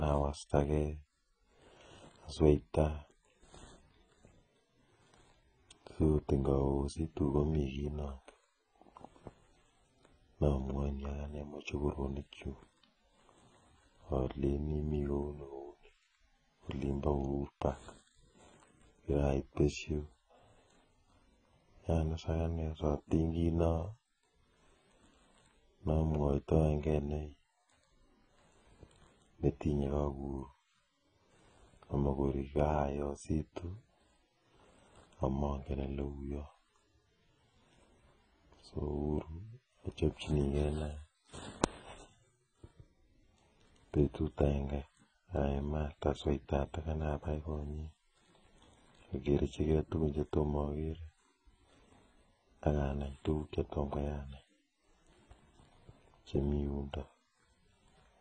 pawastagee si angot ngaosituu komii ki angot anee nangen angot akine atiny kiit neamwaitaiee ak nee uhuru achopchinigee betut agengee anai tuguk chetoma agere